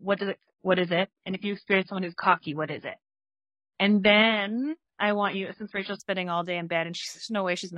what does it what is it? And if you experience someone who's cocky, what is it? And then I want you, since Rachel's spending all day in bed and she's no way she's